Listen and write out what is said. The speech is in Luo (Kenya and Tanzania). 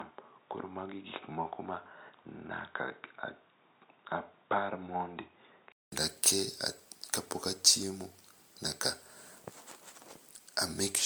Koro magi gik moko ma nyaka apar mondi kendo kapok achiemo naka a make